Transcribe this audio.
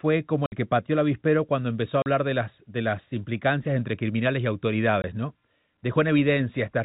fue como el que pateó la avispero cuando empezó a hablar de las implicancias entre criminales y autoridades, ¿no? Dejó en evidencia estas